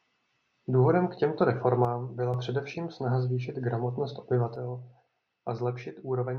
Důvodem k těmto reformám byla především snaha zvýšit gramotnost obyvatel a zlepšit úroveň